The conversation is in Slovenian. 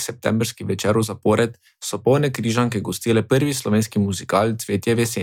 septembrskih večerov zapored so polne Križanke gostile prvi slovenski muzikal Cvetje v